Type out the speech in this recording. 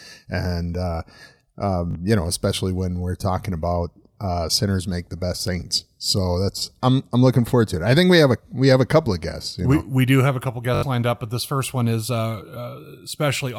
and uh, um, you know, especially when we're talking about uh, sinners make the best saints. So that's I'm I'm looking forward to it. I think we have a we have a couple of guests. we know? we do have a couple guests lined up, but this first one is uh, uh, especially